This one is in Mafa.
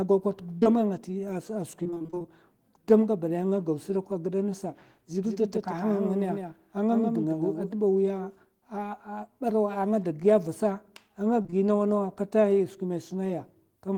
kat gudam ngati a skwi man nga gaw. dudam gabadaya nga gaw sdok a gida nasa zhègil da takahang mènè a nga md dba wiya ah a barawa nga da giya vasa, a nga da gi nawa nawa katay skwi man è suna ya